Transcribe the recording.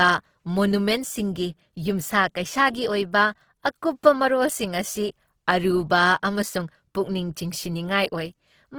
ꯃꯣꯅꯨꯃꯦꯟꯠꯁꯤꯡꯒꯤ ꯌꯨꯝꯁꯥ ꯀꯩꯁꯥꯒꯤ ꯑꯣꯏꯕ ꯑꯀꯨꯞꯄ ꯃꯔꯣꯜꯁꯤꯡ ꯑꯁꯤ ꯑꯔꯨꯕ ꯑꯃꯁꯨꯡ ꯄꯨꯛꯅꯤꯡ ꯆꯤꯡꯁꯤꯟꯅꯤꯡꯉꯥꯏ ꯑꯣꯏ,